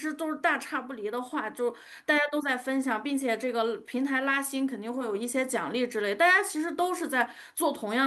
实都是大差不离的话，就大家都在分享，并且这个平台拉新肯定会有一些奖励之类，大家其实都是在做同样